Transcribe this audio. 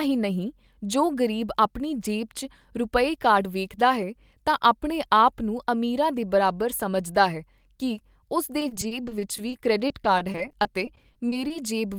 ਹੀ ਨਹੀਂ, ਜੋ ਗ਼ਰੀਬ ਆਪਣੀ ਜੇਬ ਚ ਰੁਪਏ ਕਾਰਡ ਵੇਖਦਾ ਹੈ ਤਾਂ ਆਪਣੇ ਆਪ ਨੂੰ ਅਮੀਰਾਂ ਦੇ ਬਰਾਬਰ ਸਮਝਦਾ ਹੈ ਕੀ ਉਸ ਦੀ ਜੇਬ ਵਿੱਚ ਵੀ ਕ੍ਰੈਡਿਟ ਕਾਰਡ ਹੈ ਅਤੇ ਮੇਰੀ ਜੇਬ